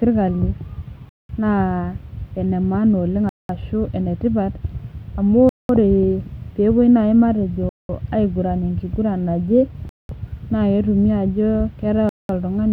tesirkali naa ene maana oleng ashu enetipat amu ore peepuoi naaji matejo aiguran enkiguran naje naa ketumi aajo keetae oltung'ani